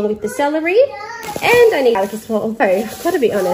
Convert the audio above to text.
with the celery. And I needed garlic as well, although I've got to be